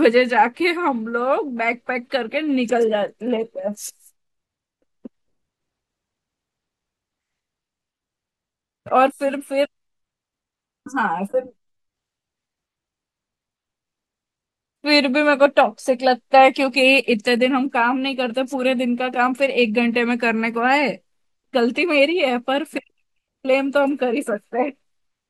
बजे जाके हम लोग बैग पैक करके निकल जा लेते हैं और फिर फिर हाँ फिर फिर भी मेरे को टॉक्सिक लगता है क्योंकि इतने दिन हम काम नहीं करते पूरे दिन का काम फिर एक घंटे में करने को है गलती मेरी है पर फिर ब्लेम तो हम कर ही सकते हैं